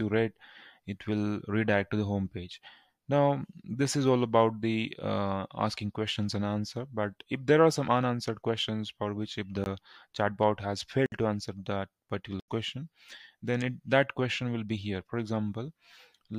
you rate it will redirect to the home page now, this is all about the uh, asking questions and answer, but if there are some unanswered questions for which if the chatbot has failed to answer that particular question, then it, that question will be here. For example,